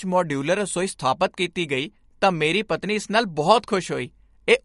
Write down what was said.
Modular ਰਸੋਈ ਸਥਾਪਤ ਕੀਤੀ ਗਈ ਤਾਂ ਮੇਰੀ ਪਤਨੀ ਇਸ ਨਾਲ ਬਹੁਤ ਖ਼ੁਸ਼ ਹੋਈ। ਇਹ